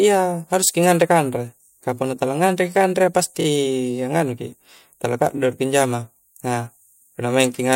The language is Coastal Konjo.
i' iya haruski nganre kanre' kaku nu' tala nganre' kanre' pasti anganu'ki tala' kaddoroki anjama' na punna maengki'